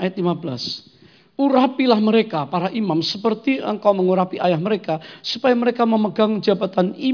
ayat 15. Urapilah mereka para imam seperti engkau mengurapi ayah mereka supaya mereka memegang jabatan